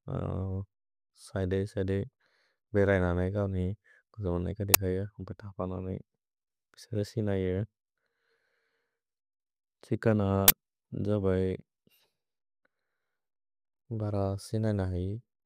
सैदे सैदे बेरैन न ए गौनि, कुजोन् न ए क देख ए ए, म्पए थन्ग् पनन ए। भेसेर सिनै ए। छ्हिकन जो बए बर सिनै नहि ए।